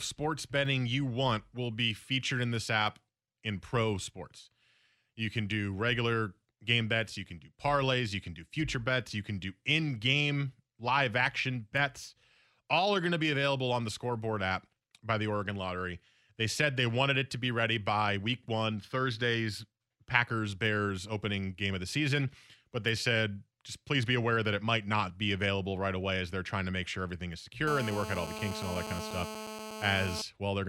sports betting you want will be featured in this app in pro sports. You can do regular game bets. You can do parlays. You can do future bets. You can do in game live action bets. All are going to be available on the scoreboard app by the Oregon Lottery. They said they wanted it to be ready by week one, Thursday's Packers Bears opening game of the season. But they said, just please be aware that it might not be available right away as they're trying to make sure everything is secure and they work out all the kinks and all that kind of stuff as well. They're going